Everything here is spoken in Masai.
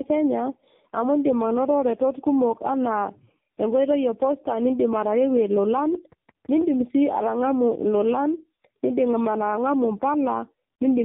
kenya amu indim anoto iretot kumok anaa enkoitoi e posta nindim atarewie ilolan nindim sii atang'amu ilolan nindim atang'amu impala nindim